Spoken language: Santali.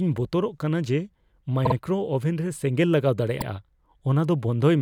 ᱤᱧ ᱵᱚᱛᱚᱨᱚᱜ ᱠᱟᱱᱟ ᱡᱮ ᱢᱟᱭᱠᱨᱳ ᱳᱵᱷᱮᱱ ᱨᱮ ᱥᱮᱸᱜᱮᱞ ᱞᱟᱜᱟᱣ ᱫᱟᱲᱮᱭᱟᱜᱼᱟ ᱾ ᱚᱱᱟ ᱫᱚ ᱵᱚᱱᱫᱚᱭ